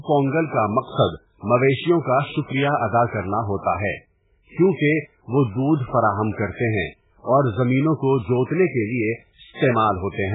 پونگل کا مقصد مویشیوں کا شکریہ ادا کرنا ہوتا ہے، کیونکہ وہ دودھ فراہم کرتے ہیں اور زمینوں کو جوتنے کے لیے استعمال ہوتے